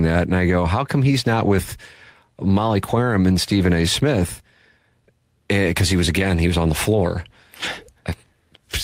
that, and I go, "How come he's not with Molly Qerim and Stephen A. Smith?" Because eh, he was again, he was on the floor uh,